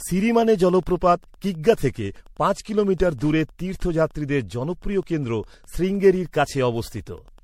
সিরিমানে জলপ্রপাত কিগ্গা থেকে পাঁচ কিলোমিটার দূরে তীর্থযাত্রীদের জনপ্রিয় কেন্দ্র শ্রীঙ্গেরির কাছে অবস্থিত।